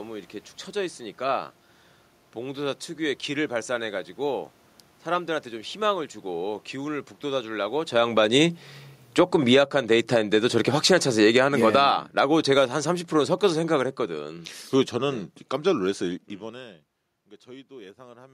너무 이렇게 축 처져 있으니까 봉도사 특유의 기를 발산해 가지고 사람들한테 좀 희망을 주고 기운을 북돋아 주려고 저 양반이 조금 미약한 데이터인데도 저렇게 확신에 차서 얘기하는 예. 거다라고 제가 한 30%는 섞어서 생각을 했거든. 그리고 저는 깜짝 놀랐어요. 음. 이번에 음. 그러니까 저희도 예상을